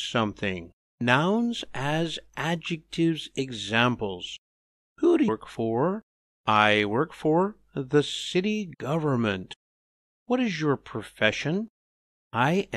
something. Nouns as adjectives examples. Who do work for? I work for the city government. What is your profession? I